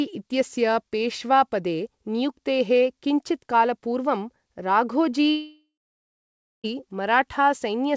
इत्यस्य पेश्वापदे नियुक्तेः किञ्चित्कालपूर्वं, राघोजी मराठासैन्यस्य